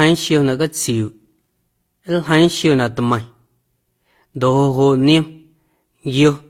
xio na catsiuuꞌ, nljeii xio na tmeiⁿ ndoꞌ oꞌ joꞌ niom nquio